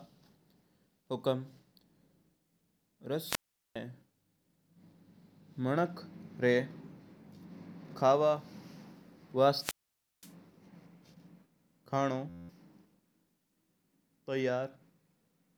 हुकम रसोई में मणक री खावां वास्ते खाणू तैयार